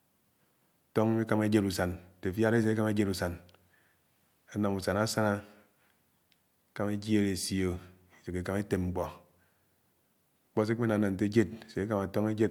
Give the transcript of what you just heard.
àtóng èkáma ejèd usàn nte afia adẽ ese èkáma ejèd usén, ànàm usàn àsànà, èkáma ejèd esió eséké ekámá ètém m̃kpọ. m̃kpọ sikpináná nté ejéd ese ekámá átoñg ejéd.